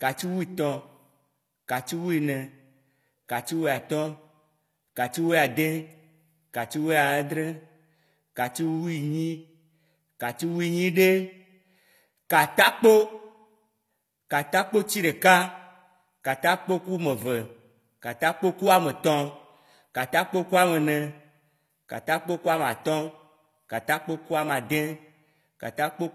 katiwuietɔ, katiwuiene, katiwuiatɔ, katiwuiade, katiwuiadre, katiwuienyi, katiwuinyiɖe, Katakpo, katakpo ti ɖeka, katakpo ku meve, katakpo ku ametɔ, katakpo ku amene, katakpo ku amatɔ̃, katakpo ku ameade, katakpo